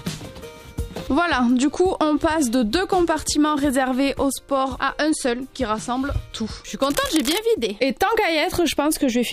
Voilà, du coup, on passe de deux compartiments réservés au sport à un seul qui rassemble tout. Je suis contente, j'ai bien vidé. Et tant qu'à y être, je pense que je vais